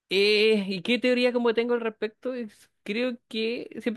eh, ¿y qué teoría como tengo al respecto? Es- creo que siempre